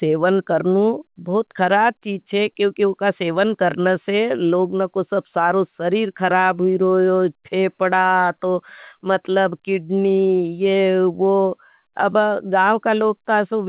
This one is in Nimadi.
सेवन करना बहुत खराब चीच है। क्योंकि उका सेवन करना से लोगन को सब सारों सरीर खराब ही रहो। यो थेपडा तो मतलब किड़नी ये वो गाव का लोग ता सो